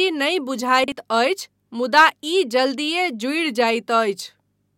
नहि बुझाइत अछि, मुदा ई जल्दीए जुड़ि जाइत अछि।